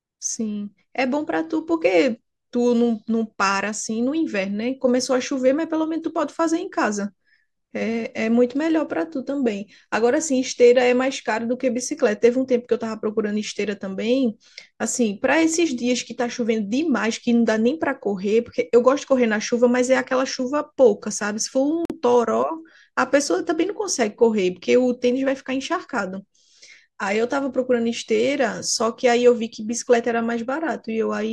sim. É bom para tu porque tu não, não para assim no inverno, né? Começou a chover, mas pelo menos tu pode fazer em casa. É, é muito melhor para tu também. Agora sim, esteira é mais caro do que bicicleta. Teve um tempo que eu tava procurando esteira também. Assim, para esses dias que tá chovendo demais, que não dá nem para correr, porque eu gosto de correr na chuva, mas é aquela chuva pouca, sabe? Se for um toró, a pessoa também não consegue correr, porque o tênis vai ficar encharcado. Aí eu tava procurando esteira, só que aí eu vi que bicicleta era mais barato e eu aí